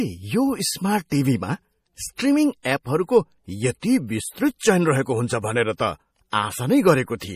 यो स्मार्ट टिभीमा स्ट्रिमिङ एपहरूको यति विस्तृत चयन रहेको हुन्छ भनेर त आशा नै गरेको